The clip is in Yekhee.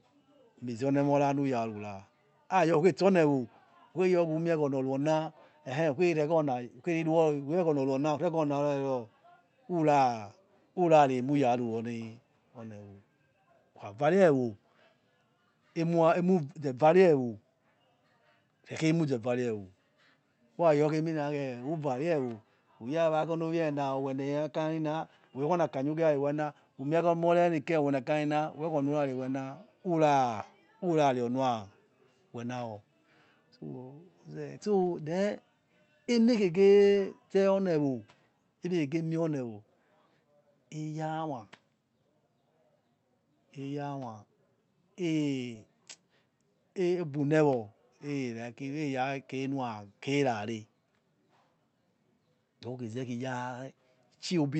muza oniemo nuranura khayo kukhesor newo who khewo khumie khi ona oruona ona oru ona ura ura remuraru we oniewo whokhavare ewo emu ranu emizevare ewo rekha emuzevare ewo who rayor whovare ewo urawa oni owina owna akanyanina ukunakanya who laakwena who mie omorenike owena akanya wokhona rurawena whora reo nurawena wo so ro ze so then emekhegezoni ewo eyama eyana ebonewo elike nurakererare rogeze iyachie